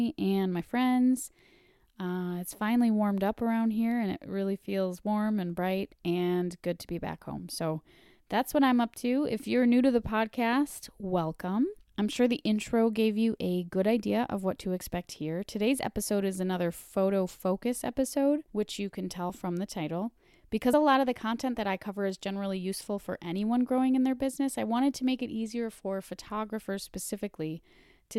and my friends. Uh, it's finally warmed up around here and it really feels warm and bright and good to be back home. So that's what I'm up to. If you're new to the podcast, welcome. I'm sure the intro gave you a good idea of what to expect here. Today's episode is another photo focus episode, which you can tell from the title. Because a lot of the content that I cover is generally useful for anyone growing in their business, I wanted to make it easier for photographers specifically to